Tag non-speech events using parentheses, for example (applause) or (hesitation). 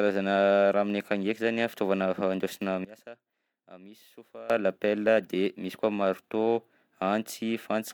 karazana raha aminay akagny ndraika zany a, fitaovana fandôsina miasa: (hesitation) misy sofa, lapela, de misy koa marteau, antsy, fantsika,